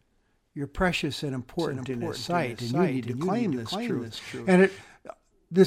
You're precious and important in his sight, and you need to claim this truth. And it, this